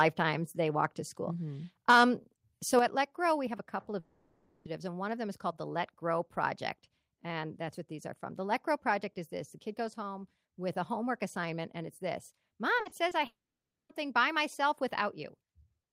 lifetimes they walked to school. Mm-hmm. Um, so at Let Grow, we have a couple of initiatives, and one of them is called the Let Grow Project. And that's what these are from. The Let Grow Project is this the kid goes home with a homework assignment, and it's this Mom, it says I something by myself without you.